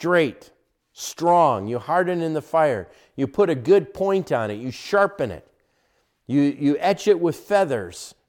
straight strong. You harden in the fire. You put a good point on it. You sharpen it. You, you etch it with feathers